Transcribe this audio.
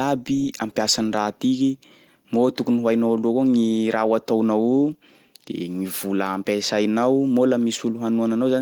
iaby ampiasa an'ny raha tiky moa tokony ho hainao mialoha koa gny raha ho ataonao io de gny vola ampiasainao moa laha misy olo hanohana anao zany